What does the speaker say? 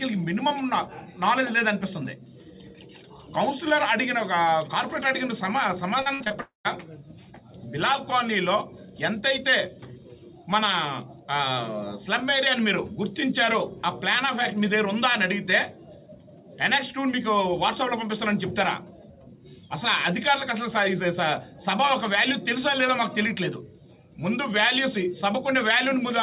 వాళ్ళకి minimum knowledge లేదనిపిస్తుంది councillor అడిగిన కార్పొరేట్ అడిగిన సమా సమాధానం చెప్పలేక బిలాల్ కాలనీలో ఎంతైతే మన స్లమ్ ఏరియాని మీరు గుర్తించారో ఆ ప్లాన్ ఆఫ్ యాక్ట్ మీ దగ్గర ఉందా అని అడిగితే ఎన్ఎక్స్ టూ మీకు వాట్సాప్లో పంపిస్తానని చెప్తారా అసలు అధికారులకు అసలు సభ ఒక వాల్యూ తెలుసా లేదో మాకు తెలియట్లేదు ముందు వాల్యూస్ సభకున్న వాల్యూని ముందు